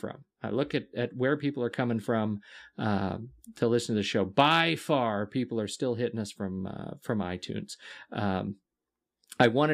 from, I look at, at where people are coming from uh, to listen to the show. By far, people are still hitting us from uh, from iTunes. Um, I wanted